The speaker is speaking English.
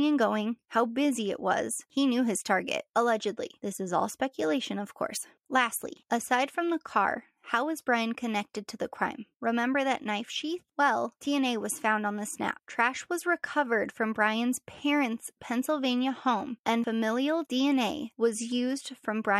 and going, how busy it was. He knew his target, allegedly. This is all speculation, of course. Lastly, aside from the car, how was Bryan connected to the crime? Remember that knife sheath? Well, DNA was found on the snap. Trash was recovered from Bryan's parents' Pennsylvania home, and familial DNA was used from